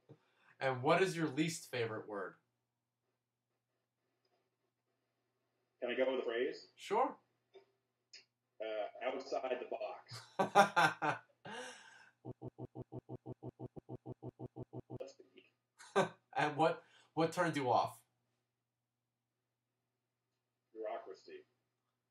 And what is your least favorite word? Can I go with phrase? Sure. Uh, outside the box. and what what turns you off? Bureaucracy.